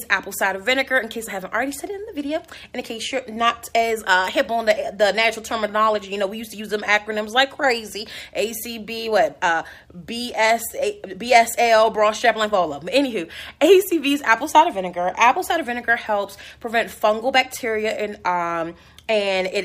is apple cider vinegar, in case I haven't already said it in the video. And in case you're not as uh, hip on the, the natural terminology, you know, we used to use them acronyms like crazy. ACB, what, uh, BS, BSL, bra strap, like all of them. Anywho, ACV is apple cider vinegar. Apple cider vinegar helps prevent fungal bacteria and um, and it